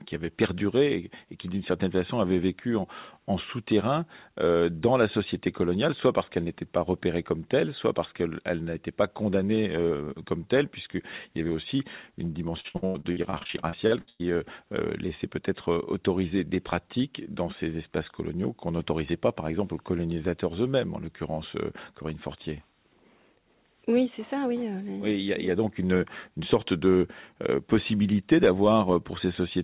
qui avaient perduré et qui d'une certaine façon avaient vécu en, souterrain euh, dans la société coloniale, soit parce qu'elle n'était pas repérée comme telle, soit parce qu'elle n'était pas condamnée comme telle, puisqu'il y avait aussi une dimension de hiérarchie raciale qui euh, euh, Laisser peut-être euh, autoriser des pratiques dans ces espaces coloniaux qu'on n'autorisait pas, par exemple, aux colonisateurs eux-mêmes, en l'occurrence Corinne Fortier. Oui, c'est ça, oui. il y, a, donc une, sorte de possibilité d'avoir pour ces sociétés,